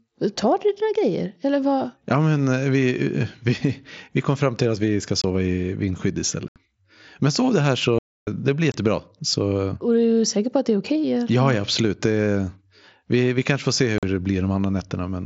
Tar du dina grejer? Eller vad? Ja, men eh, vi, eh, vi, vi kom fram till att vi ska sova i vindskydd istället. Men sov det här så det blir jättebra. Så... Och du är säker på att det är okej? Okay, ja, ja, absolut. Det, vi, vi kanske får se hur det blir de andra nätterna. Men